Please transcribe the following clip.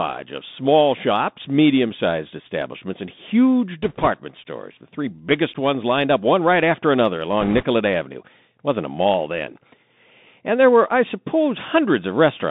of small shops, medium sized establishments, and huge department stores, the three biggest ones lined up one right after another along Nicollet Avenue. It wasn't a mall then. And there were, I suppose, hundreds of restaurants.